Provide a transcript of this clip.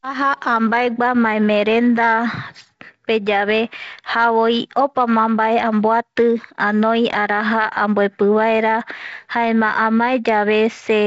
Aja ambaegua maemeerenda peyave javoi opama mbae amboati anoi araja amboepi vaera jaema amaeyave se.